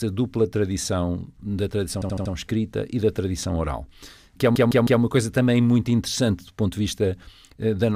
dupla tradição, da tradição escrita e da tradição oral, que é uma coisa também muito interessante do ponto de vista eh, da